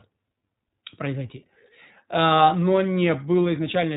произойти. А, но не было изначальной